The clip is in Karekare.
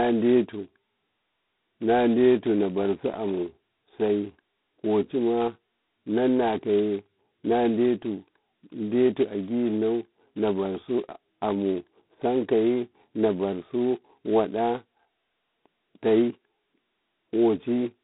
nadeto nadeto nabarsu amu sai ochima nanna kaye nadeto deto'a gino nabarasu amu sakaye nabarasu waɗato ƙochi